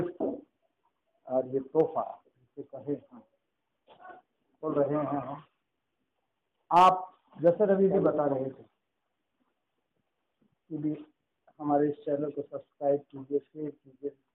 gift और ये तोहफा जिसे कहे हैं बोल रहे हैं हम आप जैसे रवि जी बता रहे थे कि भी हमारे इस चैनल को सब्सक्राइब कीजिए शेयर कीजिए जिससे